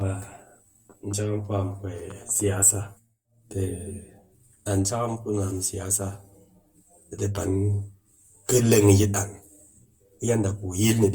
jakam kwa mɨ siyasa, pee a jakam ku ni a mi siyasa, dɨ pan ɗi leng yi an, yanda ku yil ni